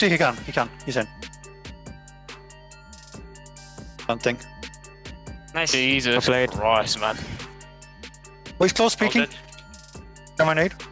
he can. He can. He's in. Something. Nice. Jesus Christ, man. Oh, he's close peeking. Come on, aid.